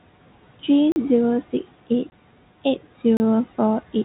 three zero six eight eight zero four eight